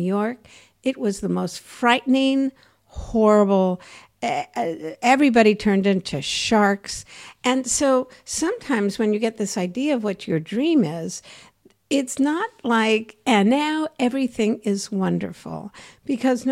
York. It was the most frightening, horrible. Everybody turned into sharks. And so sometimes when you get this idea of what your dream is, it's not like, and now everything is wonderful. Because no